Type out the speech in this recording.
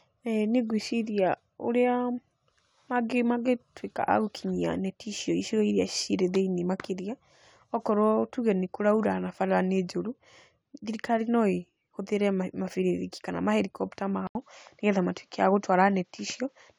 Niĩ ngwĩciria ũrĩa mangĩtuĩka a gũkinyia neti icio icigo iria cirĩ thĩ-inĩ makĩria, okorwo tuge nĩ kũraura na bara nĩ njoru, thirikari no ĩtũmĩre mabĩrĩrĩki kana ma helicopter mao nĩgetha matikae gũtwara neti icio,